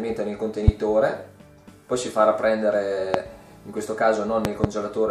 nel contenitore, poi si fa rapprendere in questo caso non nel congelatore